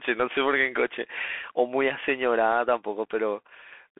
no sé por qué en coche. O muy aseñorada tampoco, pero